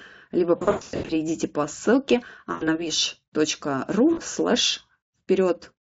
либо просто перейдите по ссылке annavish.ru slash вперед